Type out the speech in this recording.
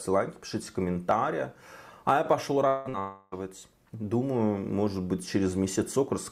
лайки, пишите комментарии. А я пошел разнашивать. Думаю, может быть, через месяцок